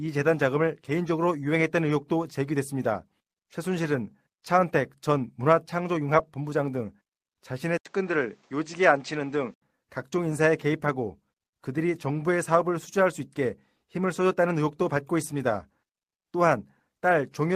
이 재단 자금을 개인적으로 유행했다는 의혹도 제기됐습니다. 최순실은 차은택 전 문화창조융합본부장 등 자신의 측근들을 요직에 앉히는 등 각종 인사에 개입하고 그들이 정부의 사업을 수주할 수 있게 힘을 쏟았다는 의혹도 받고 있습니다. 또한 딸 종유라와